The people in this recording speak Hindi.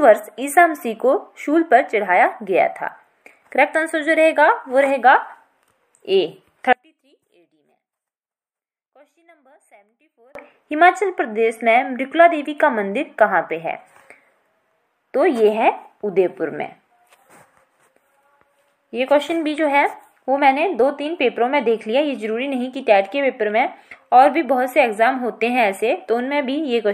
वर्ष ईसा मसीह को शूल पर चढ़ाया गया था करेक्ट आंसर जो रहेगा वो रहेगा A thirty three A D में question number seventy four Himachal Pradesh में मृकुला देवी का मंदिर कहाँ पे है तो ये है उदयपुर में ये क्वेश्चन भी जो है वो मैंने दो तीन पेपरों में देख लिया ये ज़रूरी नहीं कि टैट के पेपर में और भी बहुत से एग्ज़ाम होते हैं ऐसे तो उनमें भी ये